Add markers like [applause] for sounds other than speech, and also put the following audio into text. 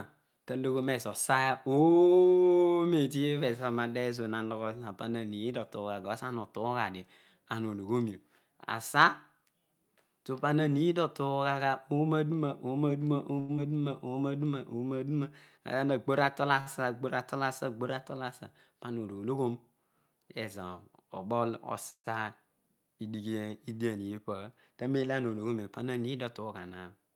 [unintelligible] oh meedi bhe kana nadeghe suo na nogho zina btuo ta no tuugha dio ana ologha nin asa to pana need otuugha oona duna, aghoatu asa ana nu ologhom ezo obol osa high edian ipa tanem olo ana ologhnio pana need otugha na